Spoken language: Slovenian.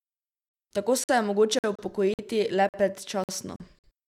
Tako se je mogoče upokojiti le predčasno.